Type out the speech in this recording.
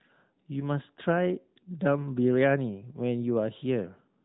you must try Dum Briyani when you are here